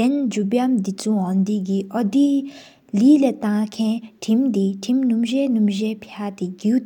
ཨོ་དེ་ལེེ་ལེོས་ཐན་ཀས་དེ་ཐེམ་ནུམ་སེ་ནུམ་སེ།